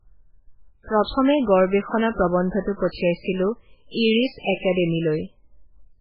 প্ৰথমে গৰৱেষণা প্ৰৱন্ধটো পঠিয়াইছিলো ইৰিশ একেডেমীলৈ